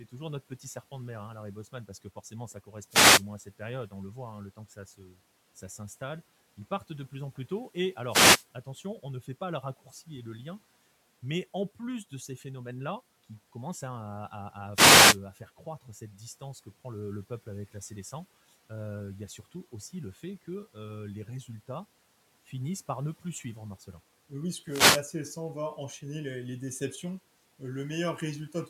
C'est toujours notre petit serpent de mer, hein, Larry Bosman, parce que forcément, ça correspond plus ou moins à cette période. On le voit, hein, le temps que ça se, ça s'installe. Ils partent de plus en plus tôt. Et alors, attention, on ne fait pas le raccourci et le lien. Mais en plus de ces phénomènes-là, qui commencent hein, à, faire croître cette distance que prend le, peuple avec la Célestin, euh, il y a surtout aussi le fait que euh, les résultats finissent par ne plus suivre Marcelin. Oui, que la va enchaîner les déceptions. Euh, le meilleur résultat